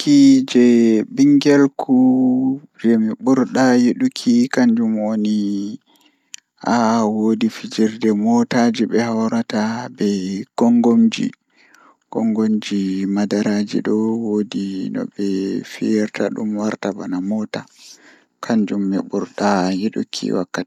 jei bingel jei mi burdaa yiduki kanjum woni haa wodi fijide mootaaji jei be hawrata be gongonji madaraaji do woodi nobe fiyirta dum warta bvana moota kanjum mi burdaa yiduki, Wakkati